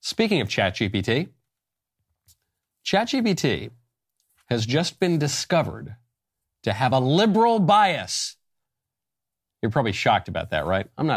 Speaking of ChatGPT, ChatGPT has just been discovered to have a liberal bias. You're probably shocked about that, right? I'm not,